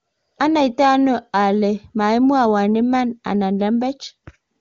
anaitaone ile maimwowo iman anan lembech?